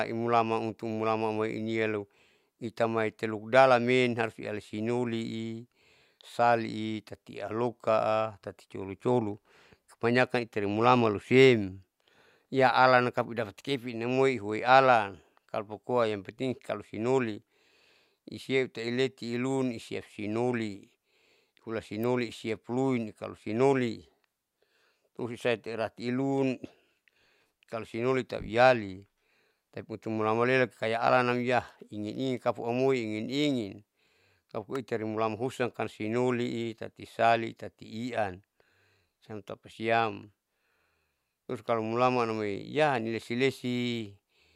halaimulaman hutu mulaman amoi inialo ita maiteluk dalammen siali sinolii salii tati ialokaa taticolucolu, kebanyakan itari mulaman losiem ialan dapati kepin hamoi huoi alan apukoa yang penting italo sinoli iseuta ileti luan isisap sinoli, hulasinoli siap ruini kalo sinoli urisaha iratielun talu sinoli talu iali tapoto mulaman lelaki tala alanam hiya ingin ingin kapu amoi ingin ingin tapu itai mulaman husa kan sinoli itati sali itati ian siam tapasiam terus kalo mulaman amoi nilesi lesi